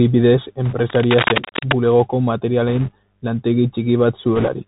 Ogibidez enpresaria zen, bulegoko materialaren lantegi txiki bat zuelarik.